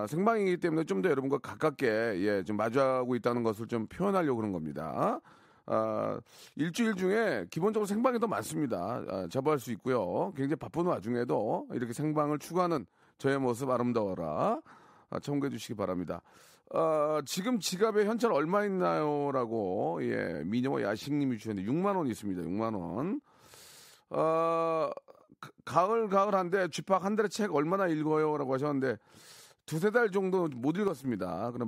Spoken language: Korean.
생방이기 때문에 좀 더 여러분과 가깝게 예, 좀 마주하고 있다는 것을 좀 표현하려고 그런 겁니다. 아, 일주일 중에 기본적으로 생방이 더 많습니다. 아, 자부할 수 있고요. 굉장히 바쁜 와중에도 이렇게 생방을 추구하는 저의 모습 아름다워라. 아, 참고해 주시기 바랍니다. 아, 지금 지갑에 현찰 얼마 있나요? 라고, 예, 미녀와 야식님이 주셨는데 6만원 있습니다. 6만원. 아, 가을, 가을 한데 쥐팍 한 달에 책 얼마나 읽어요? 라고 하셨는데, 두세 달 정도 못 읽었습니다. 그럼